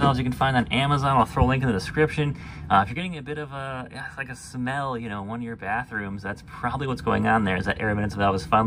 valves you can find on amazon i'll throw a link in the description uh, if you're getting a bit of a like a smell you know one of your bathrooms that's probably what's going on there is that air admittance valve is finally